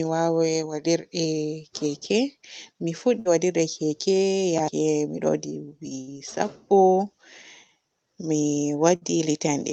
waway wadirde keke. Mi fuɗɗi wadirda keke yaake mi ɗo duubi sappo. Mi waddi litande